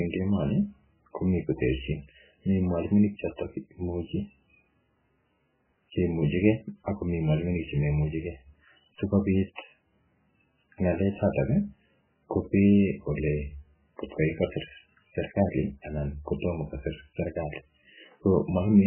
en emoni komi koterchin, mi mwalimuinik che imuch ege ak komi mwalimuinik chemoimuchege. Sikobit ng'alechoto kobee kotko kigosir serkalit anan ko tomo kosir serkalit. Ko mwalimuyat